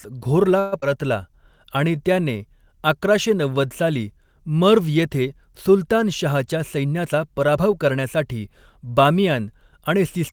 घोरला परतला आणि त्याने, अकराशे नव्वद साली मर्व्ह येथे सुलतान शाहच्या सैन्याचा पराभव करण्यासाठी बामियान आणि